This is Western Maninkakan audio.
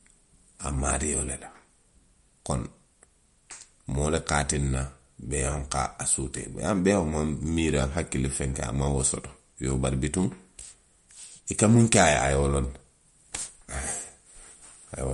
a maario le la. Koni, moo le ka a tinna beeyaŋo ka a suutee. Beeyaŋo maŋ i miira hakkili feŋ kaŋ a maŋ wo soto, bari bituŋo. i ka muŋ ke a ye a ye wo loŋ ne,, a ye wo